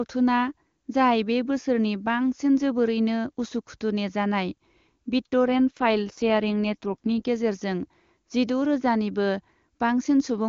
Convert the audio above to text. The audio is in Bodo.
सावथुना, जाय बे बोसोरनि बांसिन जोबोरैनो उसु खुथु नेजानाय, बिट्ट'रेन्ट फाइल शेयारिं नेटवर्कनि गेजेरजों जिद' रोजानिबो बांसिन